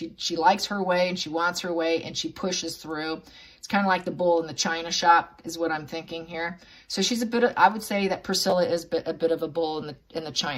She, she likes her way and she wants her way and she pushes through. It's kind of like the bull in the china shop is what I'm thinking here. So she's a bit of, I would say that Priscilla is a bit of a bull in the, in the china